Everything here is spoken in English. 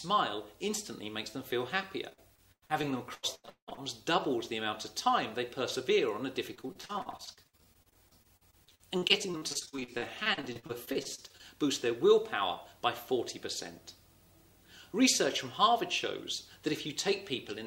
smile instantly makes them feel happier. Having them cross their arms doubles the amount of time they persevere on a difficult task and getting them to squeeze their hand into a fist boosts their willpower by 40%. Research from Harvard shows that if you take people in